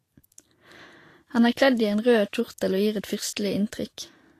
Han er kledd i en rød kjortel og gir et fyrstelig inntrykk.